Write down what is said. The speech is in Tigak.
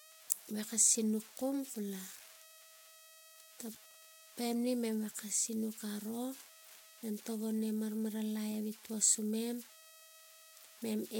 veko sinuk kum kula tang meri karo wo mem marmaralai mem